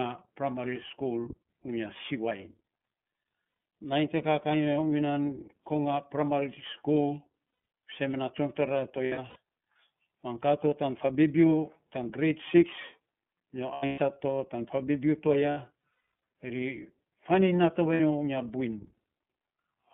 primary sikul unia siwai, nainy te kaka nyo u nan konga primary sikul, fiisen me na tsoiny torara to aya, mam ka to fabiubiu tan gumgum aunom, yo aisats to tan fabiubi to aya, ri faan iny nato nyo unia buin